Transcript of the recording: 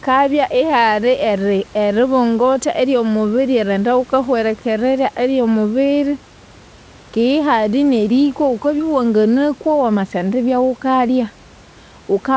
hakabya ihali eri- eribongotha eryomubiri, erighenda ghukahwerekerera eryomubiri, keghe ihali nerikwa, ghukabya iwangakwa wamathendibya ghukalya. Ghukabya